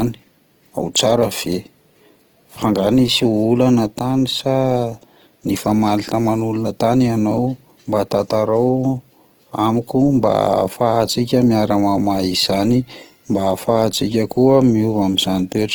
ao tsara ve? Fa angaha nisy olana tany sa nifamaly taman'olona tany ianao? Mba tantarao amiko mba ahafahan-tsika miara-mamaha izany mba ahafahan-tsika koa miova amin' izany toetra